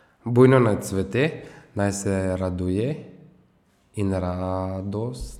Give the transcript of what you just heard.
Bujno naj cvete, naj se raduje in radostna